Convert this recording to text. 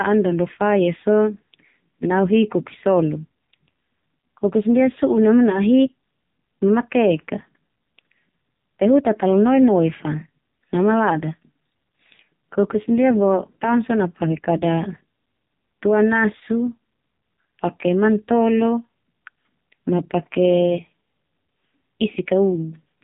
ta'an ndo-ndo fai ia so, na au hi koki solo. Kokis ndia su'un na mana'a hik, ma makek a te hu ta talalu noe-noe fa ma malada. Kokis ndia bo taon so na pake kada tua nasu, pake manutolo, ma pake isik ka un na.